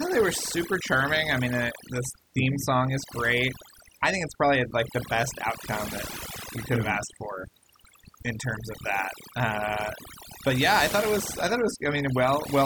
thought they were super charming. I mean, uh, this theme mm-hmm. song is great. I think it's probably like the best outcome that we could have mm-hmm. asked for in terms of that. Uh, but yeah, I thought it was. I thought it was. I mean, well, well